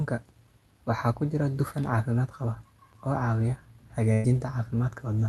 waxaa ku jira dufan caafimaad qaba oo caawiya hagaajinta caafimaadka wadnaha.